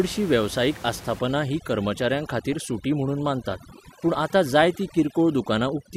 चडशीं वेवसायीक आस्थापनां ही कर्मचाऱ्यां खातीर सुटी म्हणून मानतात, पूण आतां जायतीं किरकोळ दुकानां उक्तीं